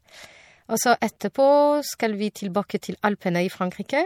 Og så etterpå skal vi tilbake til Alpene i Frankrike.